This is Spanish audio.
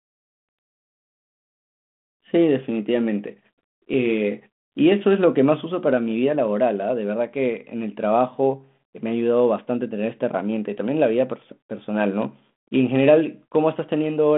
Sí, definitivamente. Eh, y eso es lo que más uso para mi vida laboral, ¿ah? De verdad que en el trabajo me ha ayudado bastante tener esta herramienta y también en la vida pers- personal, ¿no? Y en general, ¿cómo estás teniendo